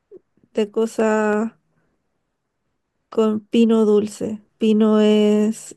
de cosas con pino dulce. Pino es